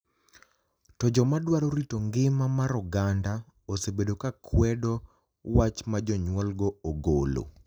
To joma dwaro rito ngima mar oganda osebedo ka kwedo wach ma jonyuolgo ogolo.